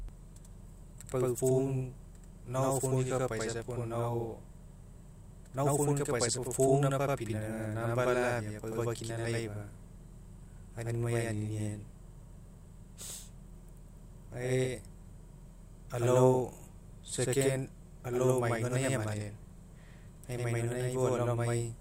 pau fon, nao- fon- kekapaisa po nao. Nao fon kekapaisa po fon lapapinauga namba lafia po aufakina laifa aunimai aniniani. Gae ala'o mainohanah amalele, gae mainohanah fou- ala'o- amai,